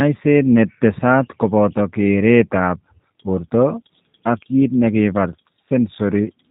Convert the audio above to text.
Kanyaiset ne tesat koboto keret ab borto, ak kit negibare sensory